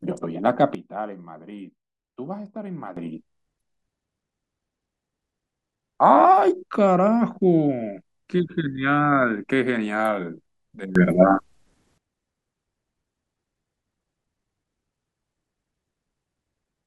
Yo estoy en la capital, en Madrid. Tú vas a estar en Madrid. ¡Ay, carajo! ¡Qué genial! ¡Qué genial! De verdad.